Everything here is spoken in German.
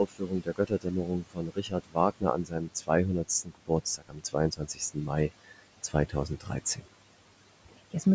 Aufführung der Götterdämmerung von Richard Wagner an seinem 200. Geburtstag am 22. Mai 2013. Jetzt